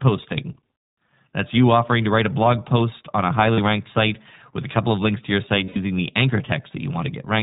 posting. That's you offering to write a blog post on a highly ranked site with a couple of links to your site using the anchor text that you want to get ranked